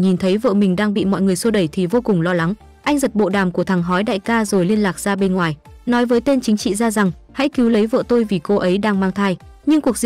nhìn thấy vợ mình đang bị mọi người xô đẩy thì vô cùng lo lắng. Anh giật bộ đàm của thằng hói đại ca rồi liên lạc ra bên ngoài, nói với tên chính trị ra rằng hãy cứu lấy vợ tôi vì cô ấy đang mang thai. Nhưng cuộc diện